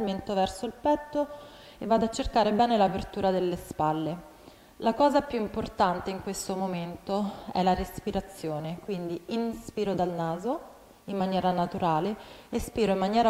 mento verso il petto, e vado a cercare bene l'apertura delle spalle. La cosa più importante in questo momento è la respirazione, quindi inspiro dal naso in maniera naturale, espiro in maniera